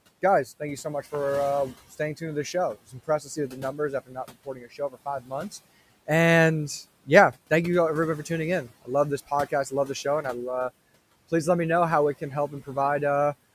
guys, thank you so much for uh, staying tuned to the show. It's impressive to see the numbers after not reporting a show for five months. And yeah, thank you uh, everybody for tuning in. I love this podcast. I love the show, and I love. Please let me know how it can help and provide, uh,